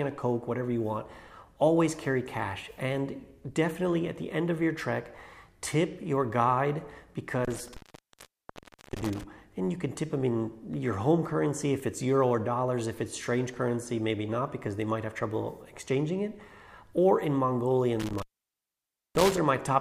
of Coke, whatever you want. Always carry cash. And definitely at the end of your trek, tip your guide because And you can tip them in your home currency if it's euro or dollars, if it's strange currency, maybe not because they might have trouble exchanging it, or in Mongolian are my top